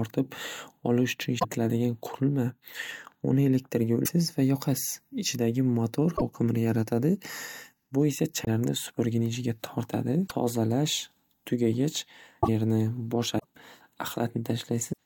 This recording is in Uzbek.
tortib olish uchun ishlatiladigan qurilma. Uni elektrga ulaysiz va yoqasiz. Ichidagi mator oqimini yaratadi. Bu esa changlarni supurgini ichiga tortadi. Tozalash tugagach kontinerni bo'shatib ahlatni tashlaysiz